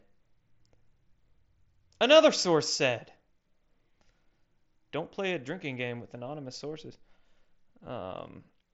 another source said. Don't play a drinking game with anonymous sources. Um,